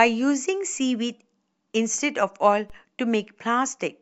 using seaweed of oil to make plastic